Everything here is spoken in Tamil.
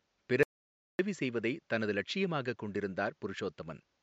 பிறருக்கு உதவி செய்வதை தனது லட்சியமாகக் கொண்டிருந்தார் புருஷோத்தமன்.